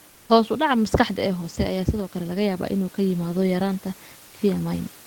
Hoosudhaca maskaxda ee hoose ayaa sidoo kale laga yaabaa inuu ku yimaado yaraanta thiamine.